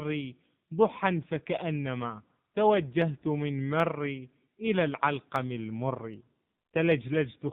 مري ضحا فكأنما توجهت من مري إلى العلقم المر تلجلجت